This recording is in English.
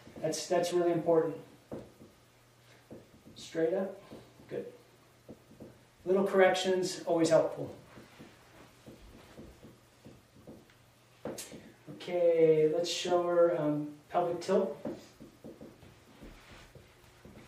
That's, that's really important. Straight up, good. Little corrections, always helpful. let's show her um, pelvic tilt.